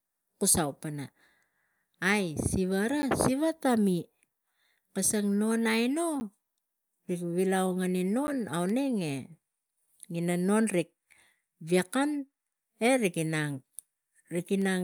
pana, "ai siva gara siva tami kisang non ang aino rik mo au ngo nani non auneng e ina non rik viken e rik inang. Rik inang